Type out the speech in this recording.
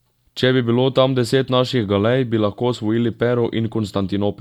Če bi bilo tam deset naših galej, bi lahko osvojili Pero in Konstantinopel.